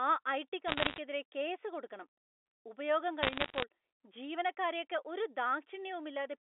ആ ഐ.ടി. കമ്പനിക്കെതിരെ കേസ് കൊടുക്കണം; ഉപയോഗം കഴിഞ്ഞപ്പോൾ ജീവനക്കാരെയൊക്കെ ഒരു ദാക്ഷിണ്യവും ഇല്ലാതെ